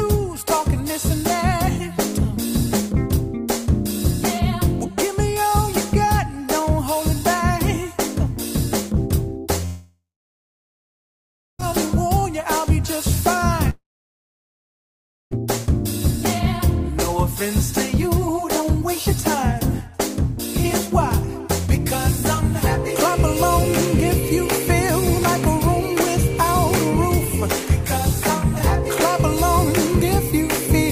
happens